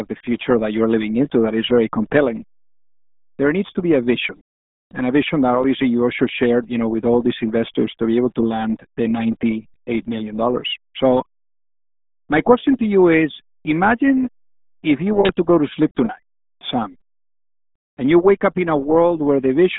of the future that you're living into that is very compelling. There needs to be a vision and a vision that obviously you also shared, you know, with all these investors to be able to land the $98 million. So my question to you is imagine if you were to go to sleep tonight, Sam, and you wake up in a world where the vision